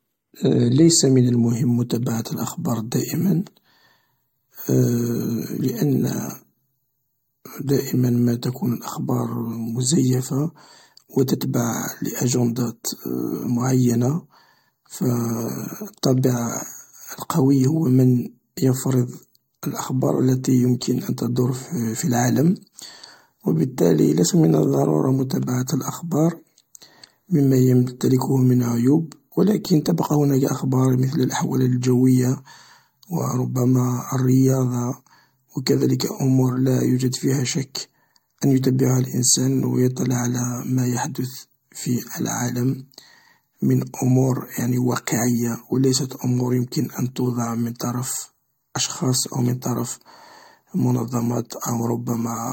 ليس من المهم متابعة الأخبار دائما لأن دائما ما تكون الأخبار مزيفة و تتبع لأجندات معينة فالطبيعة القوية و من يفرض الأخبار التي يمكن أن تدور في العالم و بالتالي ليس من الضرورة متابعة الأخبار لما يمتلكه من عيوب و لكن تبقى هناك أخبار مثل الأحوال الجوية و ربما الرياضة و كذلك أمور لا يوجد فيها شك أن يتابعها الانسان و يطلع على ما يحدث في العالم من امور واقعية و ليست أموريعني يمكن أن توضع من طرف أشخاص أو من طرف منظمات أو ربما